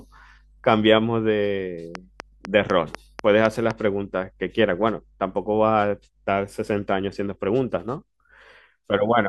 cambiamos de, de rol. Puedes hacer las preguntas que quieras. Bueno, tampoco vas a estar 60 años haciendo preguntas, ¿no? Pero bueno,